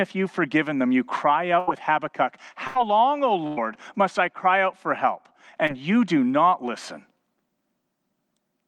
if you've forgiven them, you cry out with Habakkuk, How long, O Lord, must I cry out for help? And you do not listen.